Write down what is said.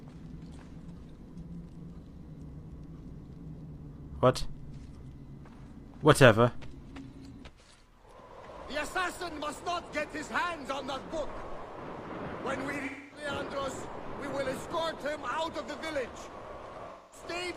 What? Whatever. The assassin must not get his hands on that book. When we reach Leandros, we will escort him out of the village. stay